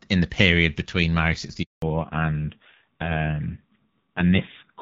in the period between Mario 64 and um, and this